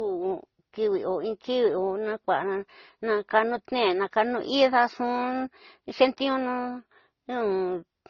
un kiwo, oini kini o ña kua na kani tine, ña kani ño nxu xetiunu un